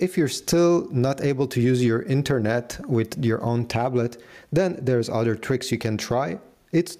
If you're still not able to use your internet with your Onn tablet, then there's other tricks you can try. It's